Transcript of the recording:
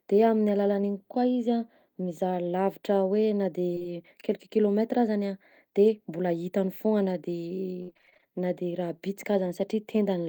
de amin'ny alalan'iny koa izy a mizaha lavitra hoe na de quelques kilomètres azany a de mbola hitany foagna na de na de raha bitsika azany satria tendany